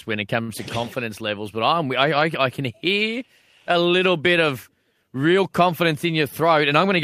when it comes to confidence levels, but I'm, I, I, I can hear a little bit of real confidence in your throat. And I'm going to